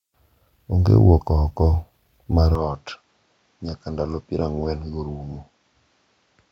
onge wuok oko mar ot nyaka ndalo pier ang'wen go orumo.